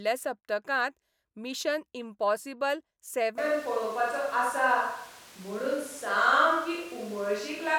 सप्तकांत mission impossible seven पळोवपाचो आसां म्हुणून सामकी उमळशीक लागल्या